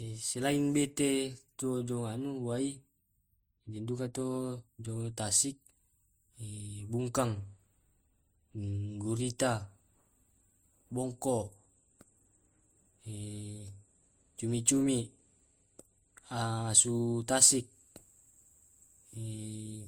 Selaing bete to jo anu wai den duka to jo tasik, bungkang, gurita, bongkok, cumi cumi, asu tasik,